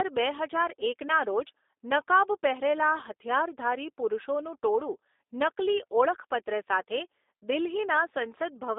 બે હજાર એકના રોજ, નકાબ પહેરેલા હથિયારધારી પુરુષોનું ટોળું નકલી ઓળખપત્ર સાથે દિલ્હીના સંસદ